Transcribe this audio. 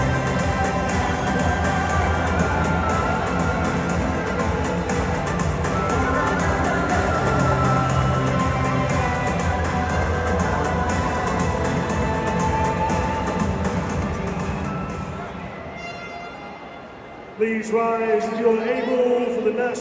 Please rise if you're able for the national